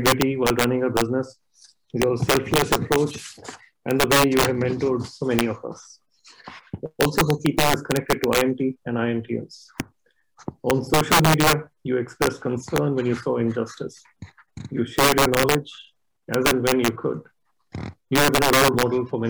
integrity while running a business, your selfless approach, and the way you have mentored so many of us. Also for keeping us connected to IMT and IMTs. On social media, you expressed concern when you saw injustice. You shared your knowledge as and when you could. You have been a role model for many